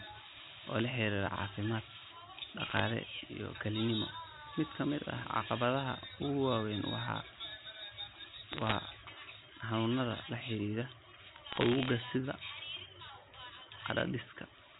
oo la xiriira caafimaad, dhaqaale iyo kalinimo. Mid ka mid ah caqabadaha ugu waaweyn waa xanuunada la xiriira gabowga sida